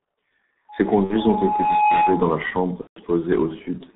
Ces conduits ont été disposés dans les chambres disposés au sud,